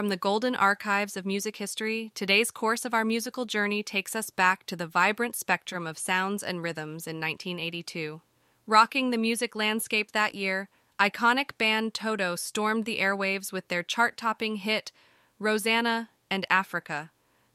the golden archives of music history, today's course of our musical journey takes us back to the vibrant spectrum of sounds and rhythms in 1982. Rocking the music landscape that year, iconic band Toto stormed the airwaves with their chart topping hit, Rosanna and Africa,